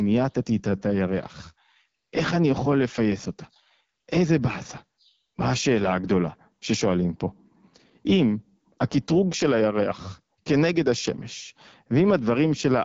שמייתתי את הירח. איך אני יכול לפייס אותה? איזה באסה? מה השאלה הגדולה ששואלים פה? אם הקטרוג של הירח כנגד השמש. ואם הדברים שלה